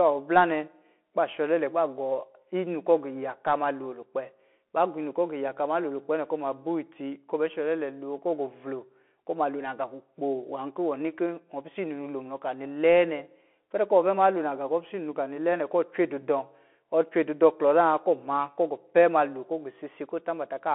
wɔ a bɛ blā nɛ kɔ̄ ba sɔ lɛlɛ kɔ̄ ba gɔ inu kɔ̄ gu yaka ma lo lukpɛ. Ba gɔ inu kɔ̄ gu yaka malo lukpɛ nɛ kɔ̄ ɔ ma bɔɔ itsi kɔ̄ ɔ bɛ shɔ lɛlɛloo kɔ̄ ɔ guvlo kɔ̄ ɔma lo nagā kpoo nwā kɔ̄ wɔ ni kɔ̄ ɔ pisɛ inunu lo munɔ kɔ̄ ani lɛɛ nɛ. Ipɛrɛ kɔ̄ ɔ bɛ ma lo nagā kɔ̄ ɔ cwe dudɔ̄, ɔ cwe dudɔ̄ klɔɔ zā kɔ̄ ɔ ma kɔ̄ ɔ gu pɛ ma lo kɔ̄ ɔgɔɔ sise kɔ̄ ɔ tambata kɔ̄